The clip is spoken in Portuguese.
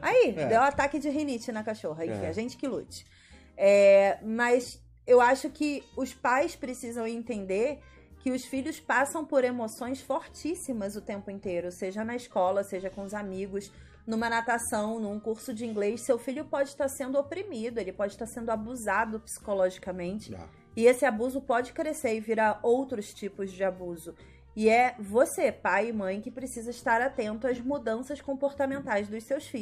Aí, é. deu um ataque de rinite na cachorra. Enfim, é. a gente que lute. É, mas eu acho que os pais precisam entender que os filhos passam por emoções fortíssimas o tempo inteiro, seja na escola, seja com os amigos, numa natação, num curso de inglês. Seu filho pode estar sendo oprimido, ele pode estar sendo abusado psicologicamente. Não e esse abuso pode crescer e virar outros tipos de abuso. E é você, pai e mãe, que precisa estar atento às mudanças comportamentais dos seus